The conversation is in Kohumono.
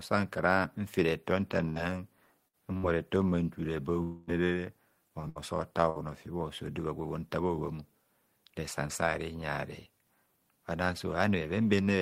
san kara nfi retor ntanna nhumo reto mmanture reba hogunne onor sota hovon ofi bho sodo va kwe ntar bha hobham resan sarin yare ona sunhani bheven bene